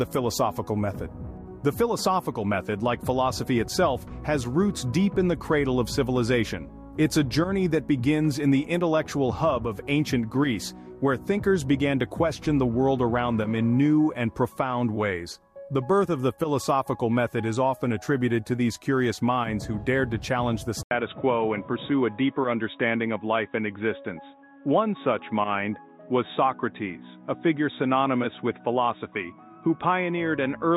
The philosophical method. The philosophical method, like philosophy itself, has roots deep in the cradle of civilization, it's a journey that begins in the intellectual hub of ancient Greece, where thinkers began to question the world around them in new and profound ways. The birth of the philosophical method is often attributed to these curious minds who dared to challenge the status quo and pursue a deeper understanding of life and existence. One such mind was Socrates, a figure synonymous with philosophy, who pioneered an early